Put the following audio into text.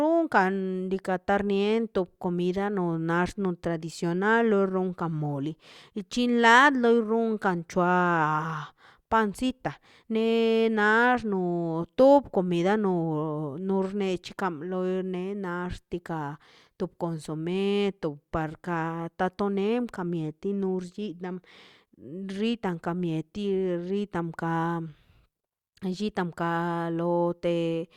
Runkan diikaꞌ tarnien bilano nax to tradicional lo ronka moli lichi lai lo runkan choan pancita ne nax no oto komida no noxneche kam loi ne nax tika to consome to par ka onen ka mieti nurshita xitan kamieti xitan ka llitan ka lo te